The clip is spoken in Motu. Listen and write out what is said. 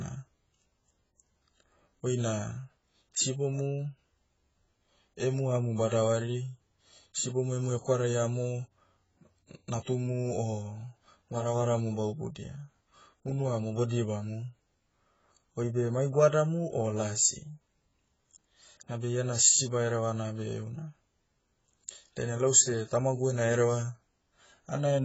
na, oina, sibomu, emu amu badavari. Sibomu emu hewarai amo, natumu o, varavaramu baubudia. Unu amo bodibamu, oibe mai goadamu o lasi. Nabe iena sisiba herevana beh euna. Dainai lause tamagu ena hereva, hanai